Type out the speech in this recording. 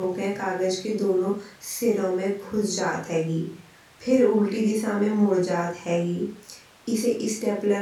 नोकें कागज़ की दोनों सिरे में घुस जात हैगी। फिर उल्टी दिशा में मुड़ जात हैगी। ऐसे स्टेपलर